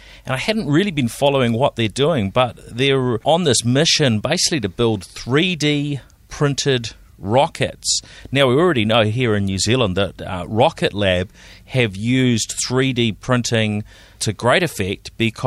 And I hadn't really been following what they're doing, but they're on this mission basically to build 3D printed rockets. Now, we already know here in New Zealand that uh, Rocket Lab have used 3D printing to great effect